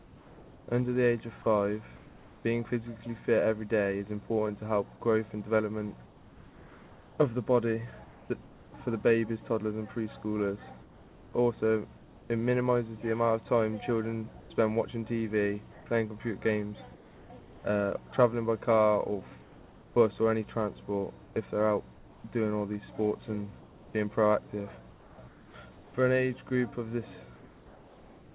under the age of 5, being physically fit every day is important to help growth and development of the body for the babies, toddlers and preschoolers. Also, it minimises the amount of time children spend watching TV, playing computer games uh, traveling by car or bus or any transport if they're out doing all these sports and being proactive. For an age group of this,